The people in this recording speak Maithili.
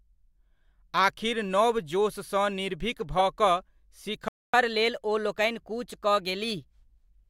आख़िर नव जोशसँ निर्भीक भऽ कऽ शिखर लेल ओ लोकनि कूच कऽ गेलीह।